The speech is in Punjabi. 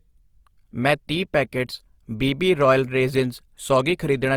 ਮੈਂ ਤੀਹ packets B B royal raisins ਸੌਗੀ ਖ਼ਰੀਦਣਾ